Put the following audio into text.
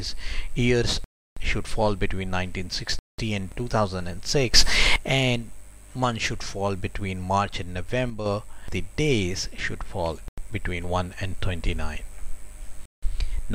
is years should fall between 1960 and 2006 and months should fall between March and November the days should fall between 1 and 29